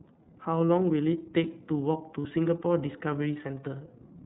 How Long Will IT Take to Walk to Singapore Discovery Centre